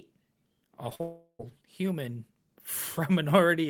a whole human from an already